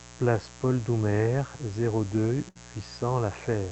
Place Paul Doumer, zéro deux, huit cents La Fère